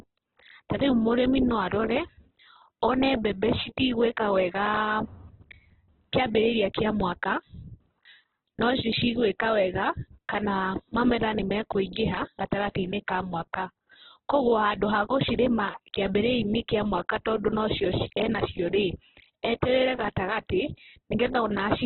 Ta rĩu mũrĩmi no arore one mbembe citigũĩka wega kĩambĩrĩria kĩa mwaka, no nĩ cigũĩka wega kana mamera nĩ mekũingĩha gatagatĩinĩ ka mwaka. Koguo handũ ha gũcirĩma kĩambĩrĩria-inĩ kĩa mwaka tondũ nocio enacio rĩ, eterere gatagatĩ nĩgetha ona